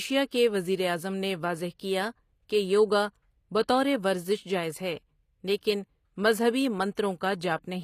کے وزیراعظم نے واضح کیا کہ یوگا بطور ورزش جائز ہے لیکن مذہبی منتروں کا جاپ